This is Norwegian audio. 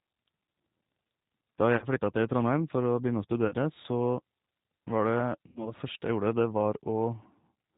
Da jeg flytta til Trondheim for å begynne å studere så var det det første jeg gjorde det var å